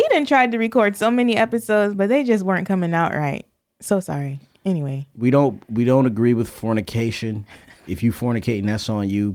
didn't try to record so many episodes, but they just weren't coming out right. So sorry. Anyway, we don't we don't agree with fornication. If you fornicate, and that's on you.